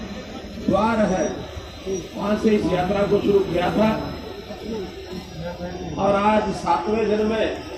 द्वार है वहां से इस यात्रा को शुरू किया था और आज सातवें दिन में